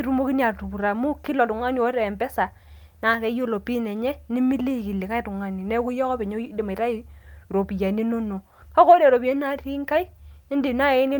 nemetumokini aatupur amu kila oltungani oota mpesa, naa keeta pin enye, nimiliki likae tungani, neeku iyie ake openy oyiolo. kake ore iropiyiani natii inkaik, idim naaji